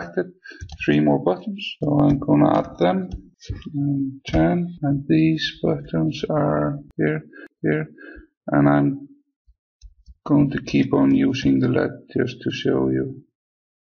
connected three more buttons, so I'm gonna add them. And 10 and these buttons are here, here, and I'm going to keep on using the LED just to show you.